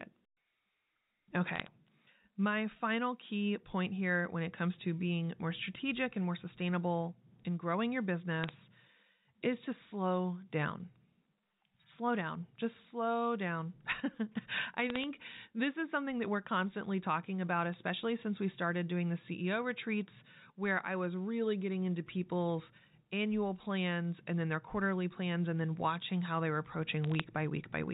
Okay. My final key point here when it comes to being more strategic and more sustainable in growing your business is to slow down. Slow down. Just slow down. I think this is something that we're constantly talking about, especially since we started doing the CEO retreats, where I was really getting into people's annual plans and then their quarterly plans and then watching how they were approaching week by week by